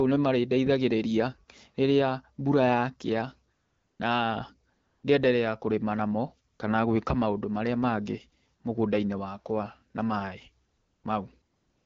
nĩ marĩndeithagĩrĩria rĩrĩa mbura yakĩa na ngenderea kũrĩma namo kana gwĩka maũndũ marĩa mangĩ mũgũnda-inĩ wakawa na maaĩ mau.